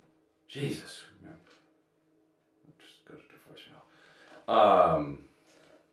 Jesus, Um,